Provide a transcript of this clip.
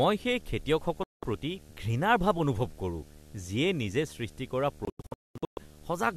মই সেই খেতিয়কসকলৰ প্ৰতি ঘৃণাৰ ভাৱ অনুভৱ কৰোঁ যিয়ে নিজে সৃষ্টি কৰা প্ৰদূষণকলৈ সজাগ